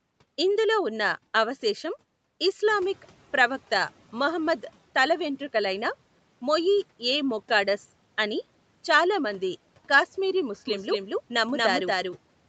ఇందులో ఉన్న అవశేషం ఇస్లామిక్ ప్రవక్త ముహమ్మద్ తల వెంట్రుకలైన మొయి ఏ ముక్కాడస్ అని చాలామంది కాశ్మీరీ ముస్లింలు నమ్ముతారు.